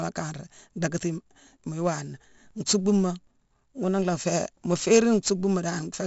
la kanra dackatine muyi iwaana. Nsuuckbuma, ghune nlhaa féé-mu féérine suuckbuma dan nféé-